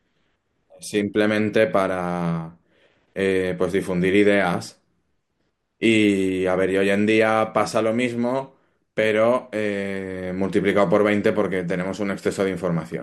simplemente para eh, pues difundir ideas. Y a ver, y hoy en día pasa lo mismo, pero eh, multiplicado por 20 porque tenemos un exceso de información.